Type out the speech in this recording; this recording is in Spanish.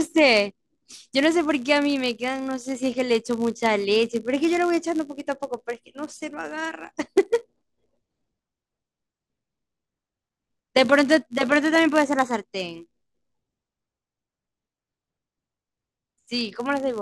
sé, yo no sé por qué a mí me quedan, no sé si es que le echo mucha leche, pero es que yo lo voy echando poquito a poco, pero es que no se lo agarra. De pronto, de pronto también puede ser la sartén. Sí, ¿cómo lo hacéis